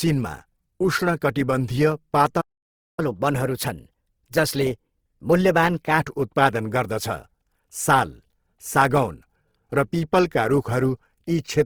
बेसिनमा उष्णकटिबन्धीय पातलो वनहरू छन् जसले मूल्यवान् काठ उत्पादन गर्दछ, साल, सागौन र पिपलका रुखहरू यी